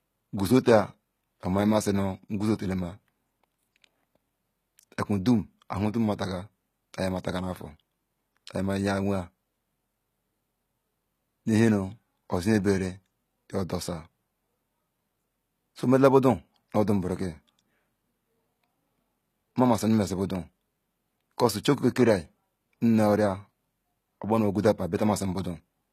gu zotal oyo amaha massi nu nguzotalama ekum dum ahon hon mataga oyo mataganu ya wen nu then nu ozi ya bera yo dosiye so mel ziru bu do no do mbroke mmamasin nu messibo du because chukike kerayi nzim nurio ogbamanu ogodan akpan betamessim bo don